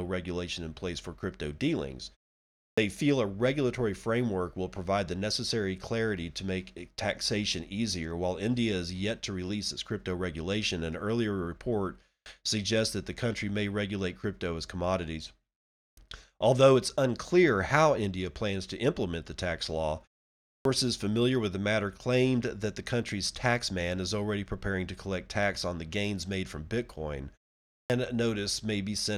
regulation in place for crypto dealings. They feel a regulatory framework will provide the necessary clarity to make taxation easier. While India is yet to release its crypto regulation, an earlier report suggests that the country may regulate crypto as commodities. Although it's unclear how India plans to implement the tax law, sources familiar with the matter claimed that the country's tax man is already preparing to collect tax on the gains made from Bitcoin, and notice may be sent